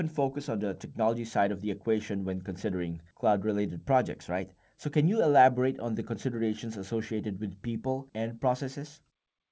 focus on the technology side of the equation when considering cloud related projects, right? So, can you elaborate on the considerations associated with people and processes?